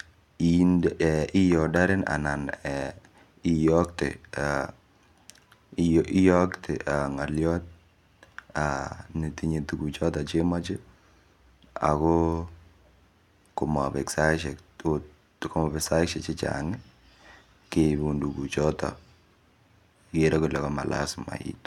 i ordaren anan iyokte ngoliot netinye tukuchoto chemoche ako komabek saishek chechang keibun tukuk choton ikere ile komalasima iit